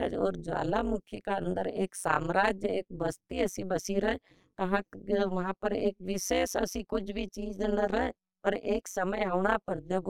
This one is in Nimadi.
रह, और ज्वाला मुखी का अंदर एक सामराज। एक बस्ती ऐसी बसी रह, तहाँ महापर एक विशेश ऐसी कुछ भी चीज न रह। पर एक समय अवना पर जब